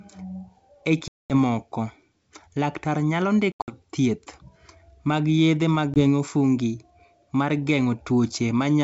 E moko, laktar nyalo ndiko thieth mag yethe mageng'o fungi mar geng'o tuoche manyalo